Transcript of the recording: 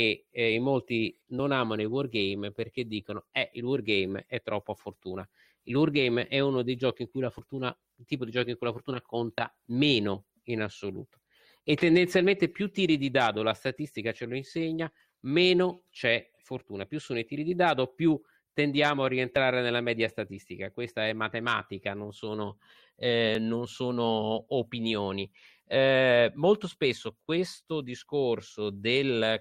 che eh, in molti non amano i wargame perché dicono eh, il wargame è troppo a fortuna. Il wargame è uno dei giochi in cui la fortuna, il tipo di giochi in cui la fortuna conta meno in assoluto. E tendenzialmente più tiri di dado, la statistica ce lo insegna, meno c'è fortuna. Più sono i tiri di dado, più tendiamo a rientrare nella media statistica. Questa è matematica, non sono, eh, non sono opinioni. Eh, molto spesso questo discorso del